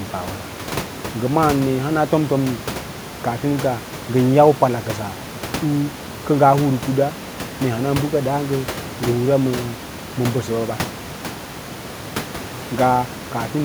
tunle wara, ngə ma’ān mee hana tom tom ni kaa finka ngən yau pala kəsa u kə ngaa hur kuda mee hana bəka ɗa’a ngə hura ma mbəsəɓa ngaa kaaf`in